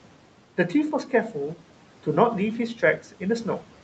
the thief was careful to not leave his tracks in the snow